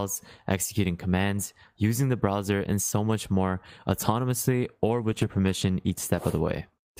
executing commands, using the browser, and so much more autonomously or with your permission each step of the way.